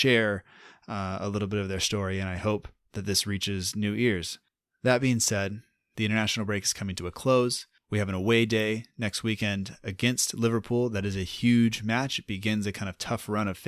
share uh, a little bit of their story. And I hope that this reaches new ears. That being said, the international break is coming to a close. We have an away day next weekend against Liverpool. That is a huge match. It begins a kind of tough run of